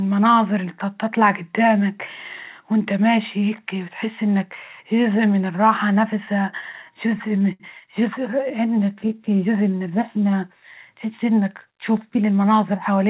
المناظر اللي تطلع جدامك وإنت ماشي هيكي وتحس إنك جزء من الراحة نفسها، جزء من، عندك هيكى جزء من الرحلة، تحس إنك تشوف كل المناظر حواليك